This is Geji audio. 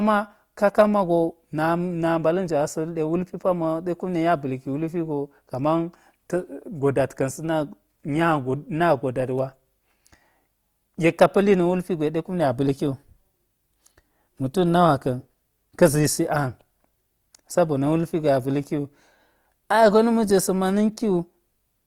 pama ka kan mago, na mbala̱n jwe asa̱ wuli ɗe wulpi panmawo ɗe kum ɗe nya ba̱lkigo, kaman ta̱ godat ka̱n. sa̱ nya na godat gwa. yek ka̱ pa̱li na̱ wulpi gwe ɗe kume a ba̱lki wu mutum nawa ka̱n ka̱ zisi ana̱ sabona̱ wulpi gwe a ba̱lki wu, ai akwa ai na̱ majeve sa̱ mana̱nki wu